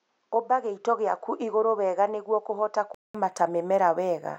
Ũmba gĩito gĩaku igũrũ wega nĩguo kũhota kũramata mĩmera wega